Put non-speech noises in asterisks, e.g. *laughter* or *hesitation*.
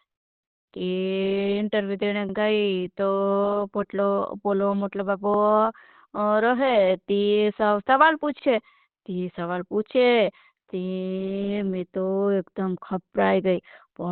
*hesitation* तो। पहलो मोटलबागो रोहे ती सवस्तवाल पूछे ती सवस्तवाल पूछे। ती मैं तो एकदम खप्राई गई